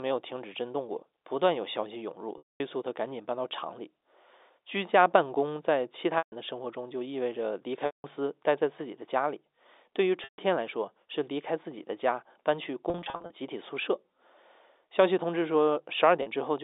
没有停止震动过，不断有消息涌入，促他赶紧搬到厂里。居家办公在其他的生活中就意味着离开司，待在自己的家里；对于春天来说，是离开自己的家，搬去工厂的集体宿舍。消息通知说，十二点之后就